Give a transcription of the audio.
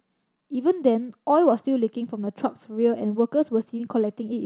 even then oil was still leaking from the truck's rear and workers were seen collecting it